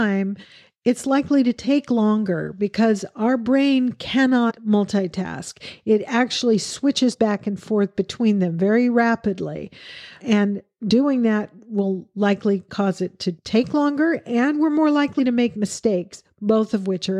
time, it's likely to take longer because our brain cannot multitask. It actually switches back and forth between them very rapidly. And doing that will likely cause it to take longer, and we're more likely to make mistakes both of which are